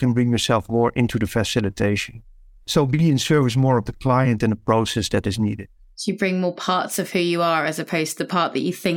can bring yourself more into the facilitation. So be in service more of the client and the process that is needed. So you bring more parts of who you are as opposed to the part that you think